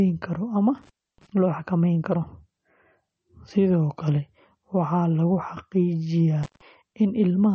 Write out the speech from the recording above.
karo ama loo xakameyn karo. Sidoo kale, waxaa lagu xaqiijiyaa in ilmaha